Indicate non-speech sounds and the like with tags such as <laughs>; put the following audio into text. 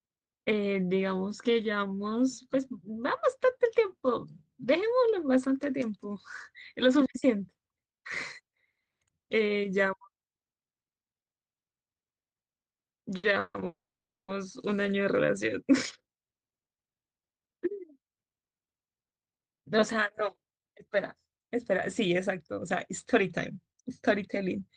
eh, digamos que llevamos, pues va bastante tiempo, dejémoslo en bastante tiempo, lo suficiente. eh, ya Llevamos un año de relación. <laughs> O sea, no. Espera, espera. Sí, exacto. O sea, story time, storytelling,